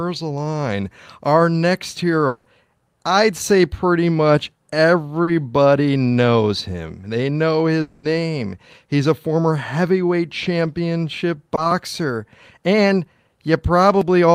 align. Our next hero, I'd say pretty much everybody knows him. They know his name. He's a former heavyweight championship boxer. And you probably